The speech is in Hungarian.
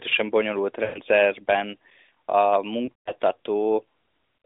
bonyolult rendszerben a munkáltató